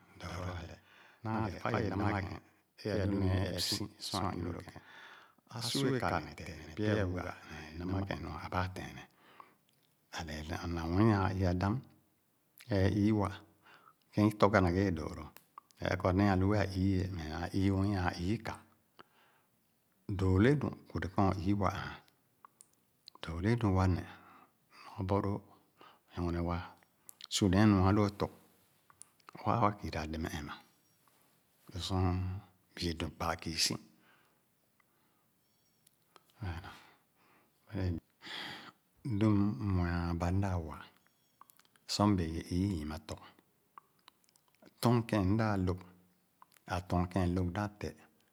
dɔ lo alɛ. Naale abà ye dam a’kēn é alu néé é ɛp si é sor é inah lō kēn. A’su ye kā neh tēh nēh pya ye wuga neh nu ma kēn, ēē abà tɛtɛ A’le na nwii āā i-a dam, ɛɛ ii-wa, kēb i tɔ̄ghe na ghe ye dōōlo’. Ba’e kɔ néé alu wéé i-e meh aa ii nwii. aa ii-kā. Dōō le nu tere kēb o’ii-wa aān. Dōōle nu wa neh meh obɔloo. wɛnɛ wa. Su nee nua alōō tɔ. Waa wa kiira dɛmɛ ɛmma lo sor bi’e dum gbaa kii si Nu’m mue āān ba mna wa sor m’bee ye ii yima tɔ, Iɔ̄ɔn kēn m’daa log, a’lɔ̄ɔ̄n kēn lòg na teh,